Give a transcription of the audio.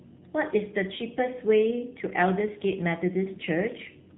what is the cheapest way to Aldersgate Methodist Church